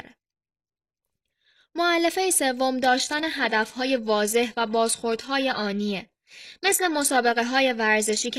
معلفه سوم داشتن هدفهای واضح و بازخوردهای آنیه. مثل مسابقه های ورزشی که